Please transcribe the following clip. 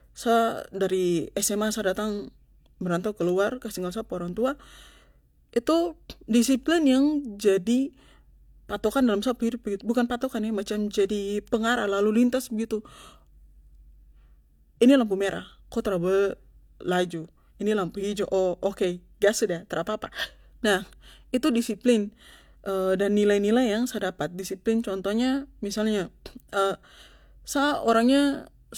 Sa dari SMA sa datang merantau keluar kastinggal sa pu orang tua itu disiplin yang jadi patokan dalam sa pu hidup begitu bukan patokan macam jadi pengarah lalu lintas begitu ini lampu merah ko tra boleh laju ini lampu hijau oh oke gas sudah trapapa nah itu disiplin dan nilai nilai yang sa dapat disiplin contohnya misalnya sa orangnya